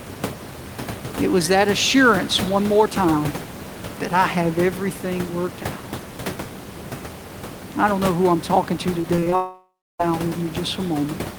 It was that assurance one more time that I have everything worked out. I don't know who I'm talking to today. I'll bow with me just a moment.